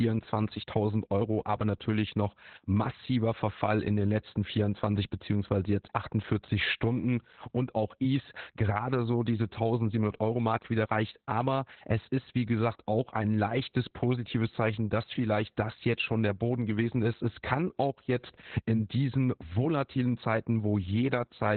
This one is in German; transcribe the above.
24.000 Euro, aber natürlich noch massiver Verfall in den letzten 24 beziehungsweise jetzt 48 Stunden und auch Eves gerade so diese 1.700 Euro Mark wieder reicht. Aber es ist wie gesagt auch ein leichtes positives Zeichen, dass vielleicht das jetzt schon der Boden gewesen ist. Es kann auch jetzt in diesen volatilen Zeiten, wo jederzeit,